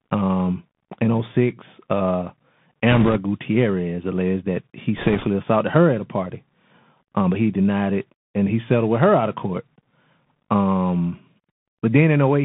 Um, in 06, uh, Ambra Gutierrez alleged that he sexually assaulted her at a party, um, but he denied it and he settled with her out of court. Um, but then in way